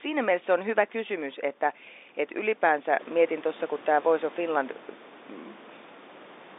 siinä mielessä se on hyvä kysymys, että et ylipäänsä mietin tuossa, kun tämä Voice of Finland mm,